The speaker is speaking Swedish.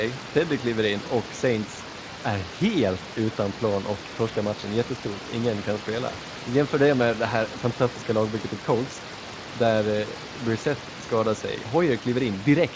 Teddy kliver in och Saints är helt utan plan och torskar matchen jättestort. Ingen kan spela. Jämför det med det här fantastiska lagbygget i Colts där eh, Brissett skadar sig. Hoyer kliver in direkt